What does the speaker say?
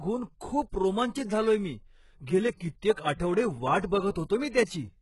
बघून खूप रोमांचित झालोय मी! गेले कित्येक आठवडे वाट बघत होतो मी त्याची.